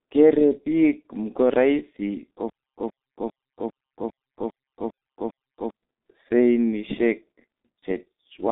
kere biikmkomaraisi seeinishek chechwaket